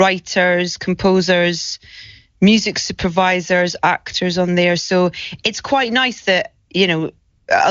writers, composers, music supervisors, actors on there. So it's quite nice that, you know, a